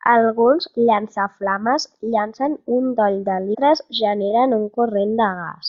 Alguns llançaflames llancen un doll de altres generen un corrent de gas.